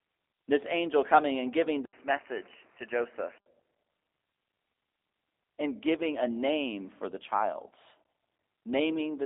This angel coming and giving this message to Joseph and giving a name for the child, naming the